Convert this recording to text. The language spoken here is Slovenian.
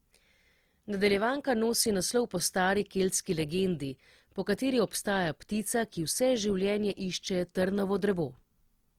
Nadaljevanka nosi naslov po stari keltski legendi, po kateri obstaja ptica, ki vse življenje išče trnovo drevo.